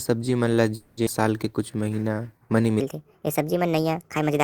सब्जियां मन ल साल के कुछ महीना म नई मिलते। ए सब्जी मन नैया खाए म मजेदार